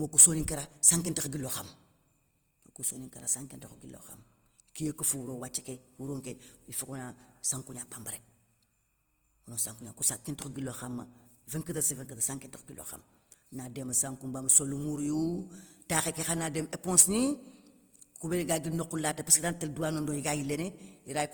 komokou soninkara sanké ntakha guilo khama, okou soninkara sanké ntakha guilo khama, kiyé keff wouro wathie ké. wouro nké ifokona sankou gna bamba rek, ono sankou gnan kountakh guilo khama. vinte katreur sur vinte kate, sanké ntakha guilo khama. Na déma sankou mbamba solou mourouyou, takhé ké kha na déma éponge ni, koubéni ga guili nokhou laté passkirante tél douwa nondono iga yiléné, iray